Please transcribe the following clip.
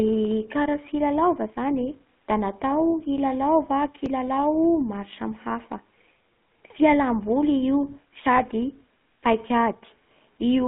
Ny karatsy filalaova zany e, da natao hilalaova kilalao maro samy hafa. Fialamboly i io, sady paik'ady. Io